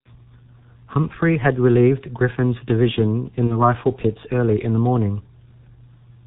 Humphrey had relieved Griffin's division in rifle pits early in the morning.